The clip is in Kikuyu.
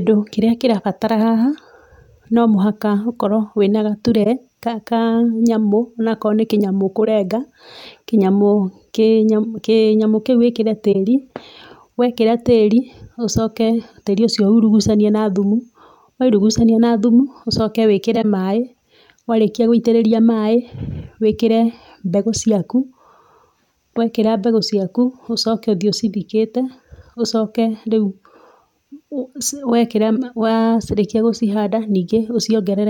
Kĩndũ kĩrĩa kĩrabatara haha no mũhaka ũkorwo wĩna gaturee, ka, kanyamũ, onakorwo nĩ kĩnyamũ ũkũrenga, kĩnyamũ, kĩnya, kĩnyamũ kĩũ wĩkĩre tĩri, wekĩra tĩri ũcoke tĩri ũcio urugucanie na thumu. Wairugucania na thumu ũcoke wĩkĩre maaĩ, warĩkia gũitĩrĩrĩa maaĩ wĩkĩre mbegũ ciaku, wekĩra mbegũ ciaku ũcoke ũthiĩ ũcithikĩte, ũcoke rĩu, wekĩra, warĩkia gũcihanda ningĩ ũciongerere